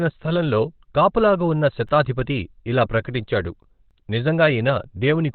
స్థలంలో కాపలాగా ఉన్న శతాధిపతి ఇలా ప్రకటించాడు, నిజంగా ఈయన దేవుని